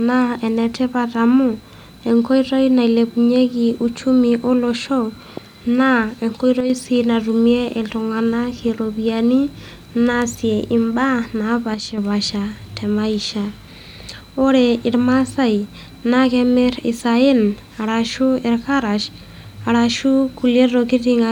naa enetipat amu, enkoitoi nailepunyeki uchumi olosho, naa enkoitoi si natumie iltung'anak iropiyiani, naasie imbaa, napashipasha temaisha. Ore irmaasai, na kemir isaen, arashu irkarash, arashu kulie tokiting